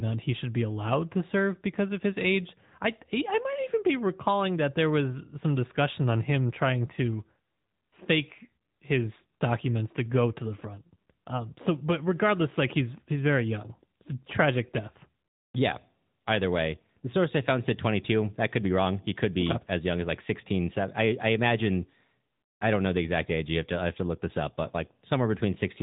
not he should be allowed to serve because of his age. I I might even be recalling that there was some discussion on him trying to fake his documents to go to the front. Um, so, but regardless, like he's he's very young. It's a tragic death. Yeah. Either way, the source I found said 22. That could be wrong. He could be okay. as young as like 16, 7. I, I imagine. I don't know the exact age. You have to I have to look this up, but like somewhere between 16